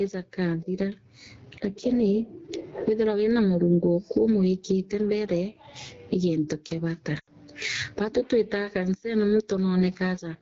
jakathire lakini kwithirwa wina murungu okuu umwi kito mbere ii gintu kia bata baatwi teitaa kanisene muntu noonekaa jaka